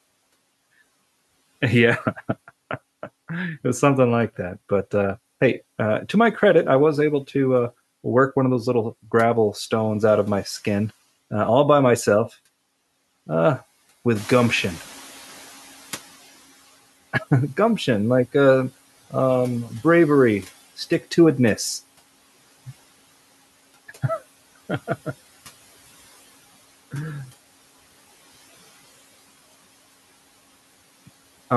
Yeah, It was something like that. But uh, hey, uh, to my credit, I was able to uh, work one of those little gravel stones out of my skin uh, all by myself uh, with gumption. Gumption, like uh, um, bravery, stick-to-itiveness. All